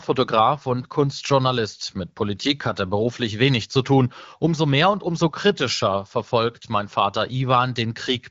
Fotograf und Kunstjournalist. Mit Politik hat er beruflich wenig zu tun. Umso mehr und umso kritischer verfolgt mein Vater Ivan den Krieg